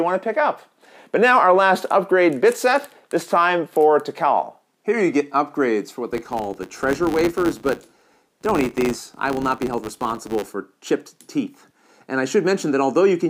want to pick up. But now our last upgrade bit set, this time for Tikal. Here you get upgrades for what they call the treasure wafers, but don't eat these. I will not be held responsible for chipped teeth. And I should mention that although you can